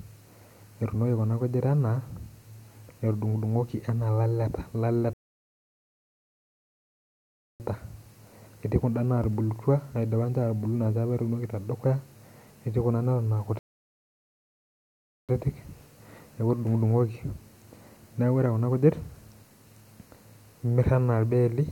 Etuunoki kuna kujit enaa, edung'dung'oki enaa ilaleta. Etii kunda natubulutua, naidipa nche atubulu, etii kuna neton ninche akutitik, neeku etudung'dung'oki kuna kujit, imir enaa irbeeli,